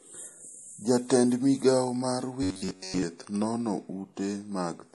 Jatend migao mar weche thieth nono ute mag